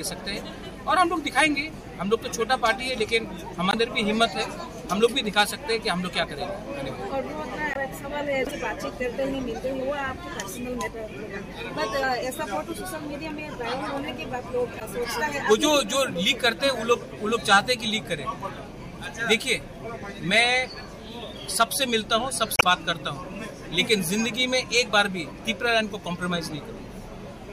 सकते हैं और हम लोग दिखाएंगे हम लोग तो छोटा पार्टी है लेकिन हमारे अंदर भी हिम्मत है हम लोग भी दिखा सकते हैं कि हम लोग क्या करेंगे धन्यवाद सवाल है बातचीत करते मिलते वो पर्सनल मैटर बट ऐसा फोटो सोशल मीडिया में वायरल होने के बाद लोग uh, सोचता है वो जो जो लीक करते हैं वो लोग वो लोग चाहते हैं कि लीक करें अच्छा। देखिए मैं सबसे मिलता हूँ सबसे बात करता हूँ लेकिन ज़िंदगी में एक बार भी तीपरा लाइन को कॉम्प्रोमाइज़ नहीं करूँ